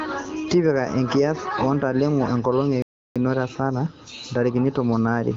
tipika enkiyas o ntalengo enkolong einoto e sarah ntarikini tomon aare